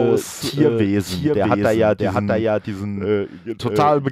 aus äh, Tierwesen. Der hat da ja diesen äh,